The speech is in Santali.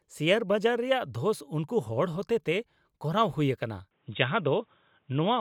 ᱥᱮᱭᱟᱨ ᱵᱟᱡᱟᱨ ᱨᱮᱭᱟᱜ ᱫᱷᱚᱥ ᱩᱱᱠᱩ ᱦᱚᱲ ᱦᱚᱛᱮᱛᱮ ᱠᱚᱨᱟᱣ ᱦᱩᱭ ᱟᱠᱟᱱᱟ ᱡᱟᱦᱟᱭ ᱫᱚ ᱱᱚᱣᱟ